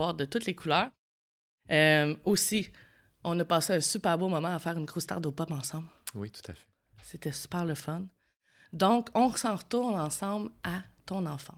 voir de toutes les couleurs. aussi, on a passé un super beau moment à faire une croustarde au pop ensemble. Oui, tout à fait. C'était super le fun. Donc, on s'en retourne ensemble à ton